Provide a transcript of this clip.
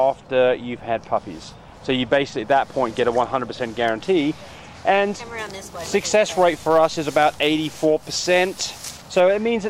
after you've had puppies. So you basically at that point get a 100% guarantee. And success rate for us is about 84%. So it means that